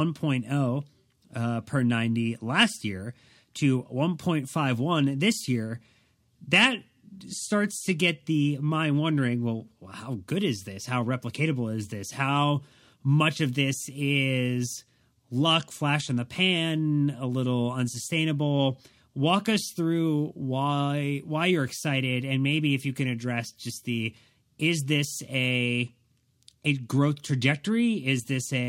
1.0 uh, per 90 last year to 1.51 this year that starts to get the mind wondering well how good is this how replicatable is this how much of this is luck flash in the pan a little unsustainable walk us through why why you're excited and maybe if you can address just the is this a a growth trajectory is this